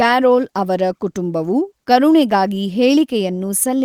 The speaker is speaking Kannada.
ಕ್ಯಾರೊಲ್ ಅವರ ಕುಟುಂಬವು ಕರುಣೆಗಾಗಿ ಹೇಳಿಕೆಯನ್ನು